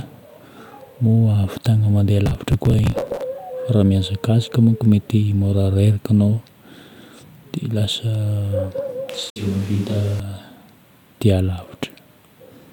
moa ahavitagna mandeha lavitra koa igny. Raha mihazakazaka moko mety mora reraka anao dia lasa tsy mahavita dia lavitra.